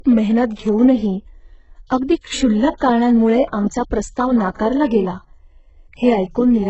मेहनत घेऊनही अगदी क्षुल्लक कारणांमुळे आमचा प्रस्ताव नाकारला गेला हे ऐकून